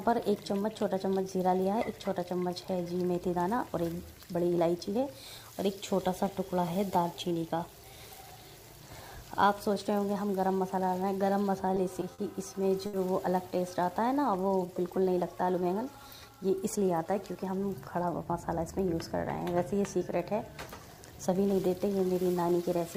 पर एक चम्मच छोटा चम्मच जीरा लिया है एक छोटा चम्मच है जी मेथी दाना और एक बड़ी इलायची है और एक छोटा सा टुकड़ा है दालचीनी का आप सोच रहे होंगे हम गरम मसाला डाल रहे हैं गरम मसाले से ही इसमें जो वो अलग टेस्ट आता है ना वो बिल्कुल नहीं लगता आलू बैंगन ये इसलिए आता है क्योंकि हम खड़ा मसाला इसमें यूज़ कर रहे हैं वैसे ये सीक्रेट है सभी नहीं देते ये मेरी नानी की रेसिपी